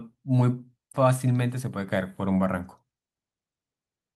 muy fácilmente se puede caer por un barranco.